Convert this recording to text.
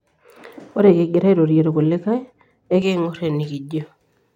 Ore kingiraa airorie irkulikai, ekiing'or enekijio.